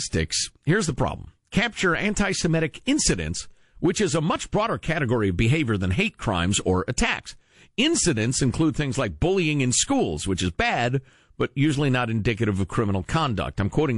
statistics here's the problem capture anti Semitic incidents which is a much broader category of behavior than hate crimes or attacks. Incidents include things like bullying in schools, which is bad, but usually not indicative of criminal conduct. I'm quoting